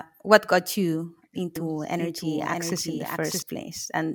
what got you into energy access in the first place, and